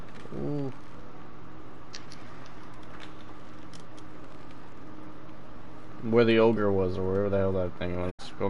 Ooh. where the ogre was or wherever the hell that thing was. Go